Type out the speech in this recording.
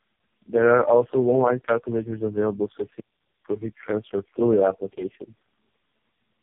There are also online calculators available specifically for heat transfer fluid applications.